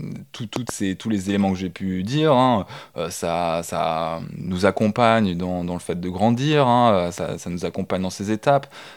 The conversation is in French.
toutes ces, tous les éléments que j'ai pu dire. Hein, euh, ça, ça nous accompagne dans, le fait de grandir, hein, euh, ça, nous accompagne dans ces étapes,